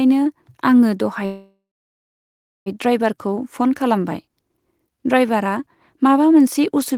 आङो दहाय द्राइभारखौ फन खालामबाय। द्राइभारा माबा मोनसे